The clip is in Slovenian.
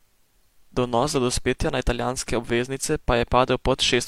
Donos do dospetja na italijanske obveznice pa je padel pod šest